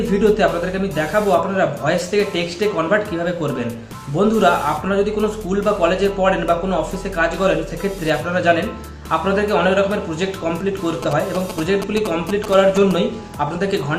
ভিডিওতে আপনাদেরকে আমি দেখাবো আপনারা ভয়েস থেকে টেক্সটে কনভার্ট কীভাবে করবেন বন্ধুরা আপনারা যদি কোনো স্কুল বা কলেজে পড়েন বা কোনো অফিসে কাজ করেন সেক্ষেত্রে আপনারা জানেন আপনাদেরকে অনেক রকমের প্রজেক্ট কমপ্লিট করতে হয় এবং প্রজেক্টগুলি কমপ্লিট করার জন্যই আপনাদেরকে